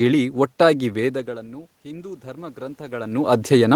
ಗಿಳಿ ಒಟ್ಟಾಗಿ ವೇದಗಳನ್ನು, ಹಿಂದೂ ಧರ್ಮಗ್ರಂಥಗಳನ್ನು ಅಧ್ಯಯನ